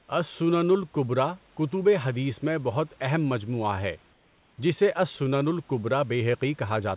اَلسُّنَنُ الٔكُبْرىٰ کُتُبِ حدیث میں بہت اہم مجموعہ ہے جسے اَلسُّنَنُ الْکُبْریٰ بَیہَقِی کہا